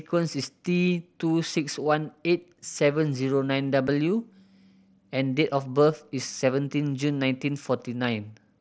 sequence is T two six one eight seven zero nine W and date of birth is seventeen June nineteen fourteen nine